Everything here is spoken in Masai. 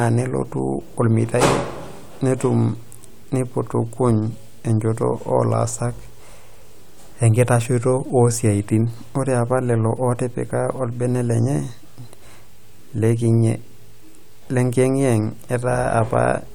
nelotu olmetai netum neiputukuny enjoto oolaasak enkitashoto oosiatin, oree apa lelo ootipika olbene lenye lenkiyengiyeng etaa apa